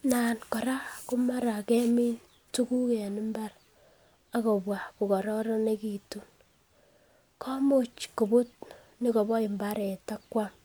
Nan kora komara kemin tuguk en mbar ak kobwa ko kororonegitun, komuch kobut nebo mbaret ak kwam